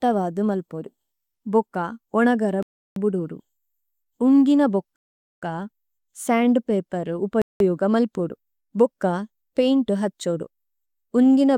മല്ലിപുഡു। ബൊക്ക ഒനഗര ബുഡുദു। ഉംഗിന ബുക്ക സംഡ്പേപരു ഉപയോഗമല്ലിപുഡു। ബുക്ക പേംട് ഹച്ചൊഡു। ഉംഗിന